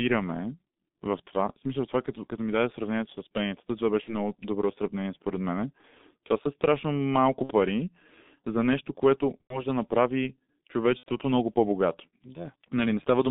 в това. В смисъл това, като, като ми даде сравнението с пенитата, това беше много добро сравнение според мен. Това са страшно малко пари за нещо, което да направи човечеството много по-богато. Да. Нали, не става